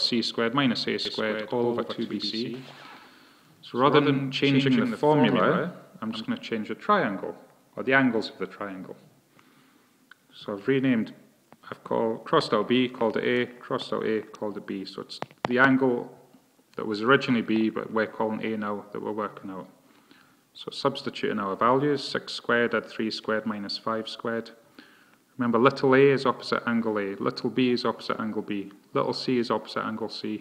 c squared minus a squared all over 2bc. So rather than changing the formula, I'm just going to change the triangle, or the angles of the triangle. So I've renamed, I've called, crossed out b, called it a, crossed out a, called it b. So it's the angle that was originally b, but we're calling a now that we're working out. So substituting our values, 6 squared add 3 squared minus 5 squared Remember, little a is opposite angle A, little b is opposite angle B, little c is opposite angle C,